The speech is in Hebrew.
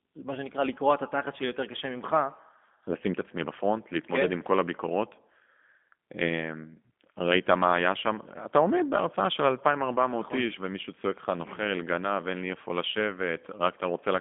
מה שנקרא, לקרוע את התחת שלי יותר קשה ממך. לשים את עצמי בפרונט, להתמודד כן. עם כל הביקורות. אמ, ראית מה היה שם, אתה עומד בהרצאה של 2,400 נכון. איש ומישהו צועק לך נוכל, גנב, אין לי איפה לשבת, רק אתה רוצה